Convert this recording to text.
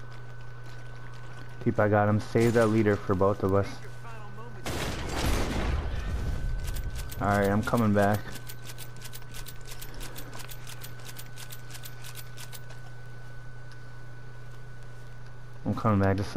Keep, I got him. Save that leader for both of us. Alright, I'm coming back. I'm coming back. Just